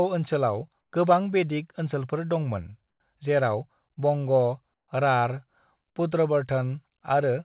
ओनसोलाव गोबां बेदिक ओनसोलफोर दंमोन, जेराव वंग, राढ़, पुंड्रबर्धन आरो